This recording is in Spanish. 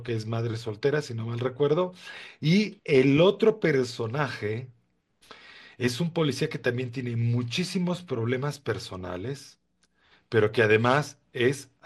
que es madre soltera, si no mal recuerdo. Y el otro personaje es un policía que también tiene muchísimos problemas personales, pero que además es